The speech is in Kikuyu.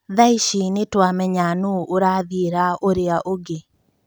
Thaici nĩtũamenya nũũ ũrathiĩra ũrĩa ũngĩ."